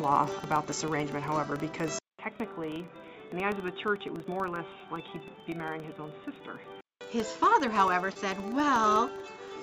law about this arrangement, however, because technically, in the eyes of the church, it was more or less like he'd be marrying his own sister. His father, however, said, Well,